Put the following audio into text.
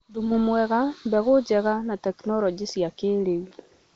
thumu mwega, mbegũ njega, na tekinoronjĩ cia kĩrĩu.